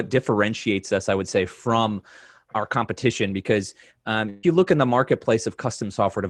differentiates us, I would say, from our competition because um, if you look in the marketplace of custom software